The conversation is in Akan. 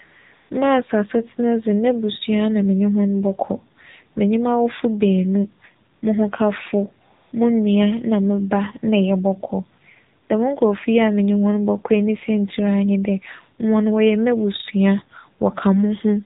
Mars asetsena dze m'ebusua ara na menye hͻn bͻkͻ. Menye m'awofo beenu, moho kafo, mo nua na me ba na yɛbͻkͻ. Dɛm nkorͻfo yi a menye hͻn bͻkͻ yi ne siantsir ara nye dɛ, wͻyɛ m'ebusua, wͻka moho,